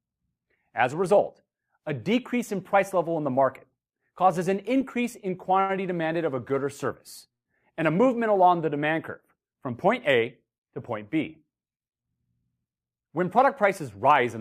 As a result, a decrease in price level in the market causes an increase in quantity demanded of a good or service and a movement along the demand curve from point A to point B. When product prices rise in